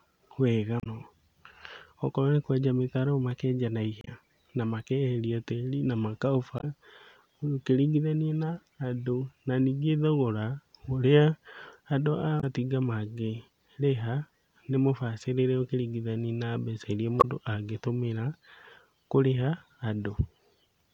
wega mũno, okorwo nĩ ta tũmĩtaro makenja naihenya na makeheria tĩri na makaũbanga ũkĩringithania na andũ, na ningĩ thogora ũrĩa andũ a matinga mangĩrĩha nĩmũbacĩrĩre ũkĩringithania na mbeca iria mũndũ angĩtũmĩra kũrĩha andũ.